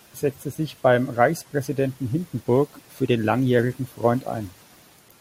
setzte sich beim Reichspräsidenten Hindenburg für den langjährigen Freund ein.